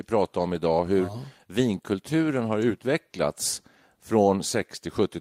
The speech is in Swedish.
prata om idag, hur ja. vinkulturen har utvecklats från 60 70-talet